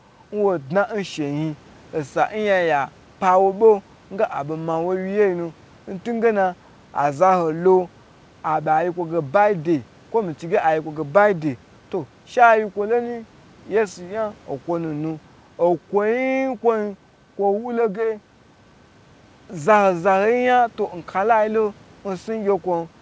inwo dna insheyi, osa inyi zhi ya pa wo bo ntuge na abo mawo inyin pye ye yinu ntugena ala holo bayi kwo ge bai de kwo mi chi ge bai de to she ayi kwo lo nuyi to yesu nya nkwo nu nu, okwoi nkwo nu kwo wu logu zaho zaho yi yau to nkala lo nsnu ngye kwon,